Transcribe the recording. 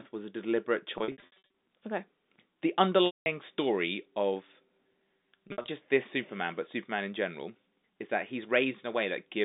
was a deliberate choice. Okay. The underlying story of not just this Superman, but Superman in general, is that he's raised in a way that gives